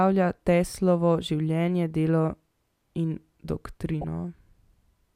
Teslovo življenje, delo in doktrino.